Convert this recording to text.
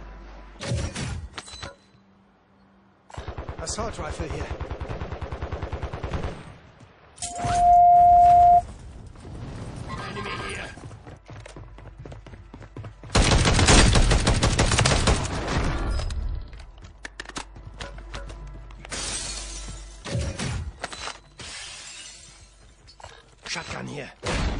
assault rifle here. Shotgun here.